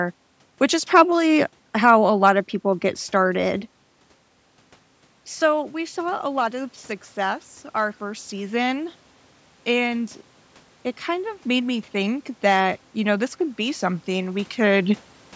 which is probably how a lot of people get started. So we saw a lot of success our first season. And it kind of made me think that, you know, this could be something we could